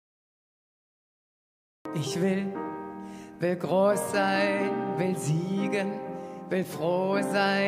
ich will will groß sein, will siegen, will froh sein,